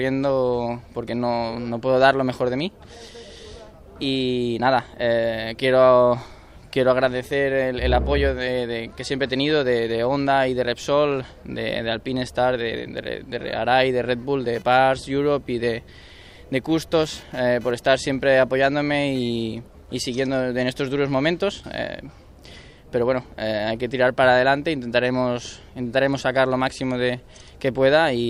corriendo porque no, no puedo dar lo mejor de mí. Y nada, quiero quiero agradecer el, apoyo que siempre he tenido de, Honda y de Repsol, de, Alpine Star, de, Arai, de Red Bull, de Pars Europe y de, Custos, eh, por estar siempre apoyándome y, siguiendo en estos duros momentos. Eh, pero bueno, eh, hay que tirar para adelante, intentaremos, intentaremos sacar lo máximo de, que pueda y